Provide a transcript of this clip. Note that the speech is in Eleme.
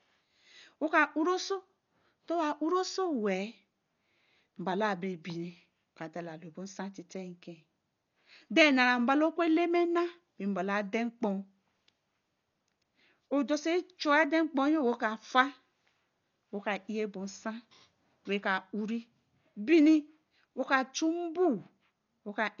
woka u ra oso wey mbolo bare bīnī weh kāā dala tite kīken. den Nara balo ka Eleme na bāē mbālo aden kpon. Ō dose chui aden kpon yoni weh kā fa weh ka ē ār bo Nsa weka ū ree bīnī ka chu Nbon woka